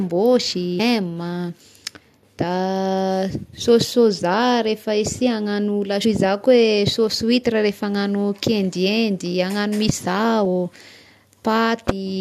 sambôsy, nem ah, da sôsy sôja rehefa isy agnano koa iza koa e sôsy witra rehefa agnano kihendihendy, agnano misao, paty.